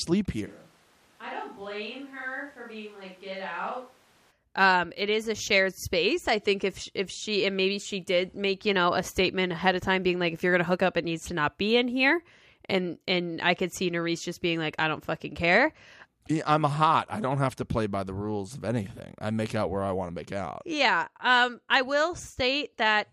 sleep here. I don't blame her for being like, get out um, it is a shared space. I think if if she and maybe she did make you know a statement ahead of time, being like, if you're gonna hook up, it needs to not be in here. And and I could see Nurys just being like, I don't fucking care. I'm hot. I don't have to play by the rules of anything. I make out where I want to make out. Yeah. Um. I will state that